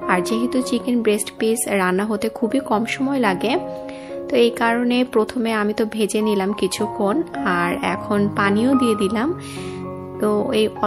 আর যেহেতু chicken breast piece রান্না হতে খুবই কম সময় লাগে তো এই কারণে প্রথমে আমি তো ভেজে নিলাম কিছুক্ষণ আর এখন পানিও দিয়ে দিলাম তো এই